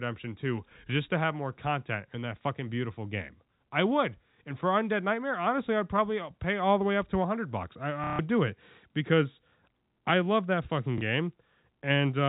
Redemption 2 just to have more content in that fucking beautiful game. I would. And for Undead Nightmare, honestly, I'd probably pay all the way up to hundred bucks. I, I would do it because I love that fucking game, and